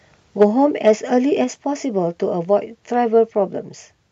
go home as early as possible to avoid travel problems